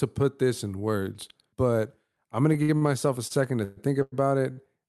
to put this in words, but I'm going to give myself a second to think about it